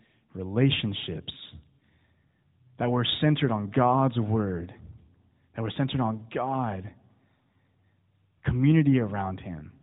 relationships that were centered on God's word, that were centered on God, community around Him.